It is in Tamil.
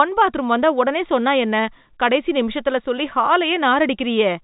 ஒன் பாத்ரூம் வந்தா ஒடனே சொன்னா என்ன ... கடைசி நிமிஷத்துல சொல்லி, ஹாலையே நாறடிக்கிறியே..